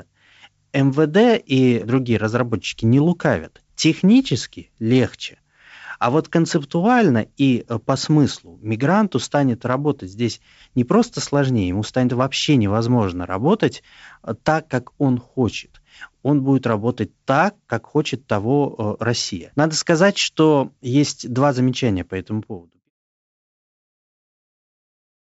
МВД и другие разработчики не лукавят. Технически легче. А вот концептуально и э, по смыслу мигранту станет работать здесь не просто сложнее, ему станет вообще невозможно работать э, так, как он хочет. Он будет работать так, как хочет того э, Россия. Надо сказать, что есть два замечания по этому поводу. Первое замечание. Не только «Единая Россия» этот